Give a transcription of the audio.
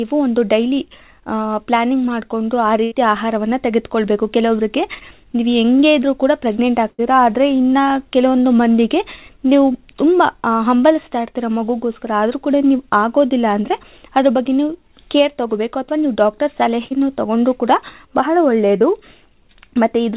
ನೀವು ಒಂದು daily planning ಮಾಡಿಕೊಂಡು ಆ ರೀತಿ ಆಹಾರವನ್ನು ತೆಗೆದುಕೊಳ್ಬೇಕು ಕೆಲವೊಬ್ಬರಿಗೆ ನೀವು ಹೆಂಗೆ ಇದ್ರೂ ಕೂಡ ಪ್ರೆಗ್ನೆಂಟ್ ಆಗ್ತೀರಾ ಆದರೆ ಇನ್ನು ಕೆಲವೊಂದು ಮಂದಿಗೆ ನೀವು ತುಂಬ ಹಂಬಲಿಸ್ತಾ ಇರ್ತೀರ ಮಗುಗೋಸ್ಕರ ಆದರೂ ಕೂಡ ನೀವು ಆಗೋದಿಲ್ಲ ಅಂದರೆ ಅದ್ರ ಬಗ್ಗೆ ನೀವು ಕೇರ್ ತಗೋಬೇಕು ಅಥವಾ ನೀವು ಡಾಕ್ಟರ್ ಸಲಹೆಯನ್ನು ತಗೊಂಡ್ರೂ ಕೂಡ ಬಹಳ ಒಳ್ಳೆಯದು ಮತ್ತು ಇದ್ರ